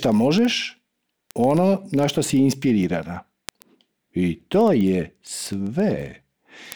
što možeš, ono na što si inspirirana. I to je sve.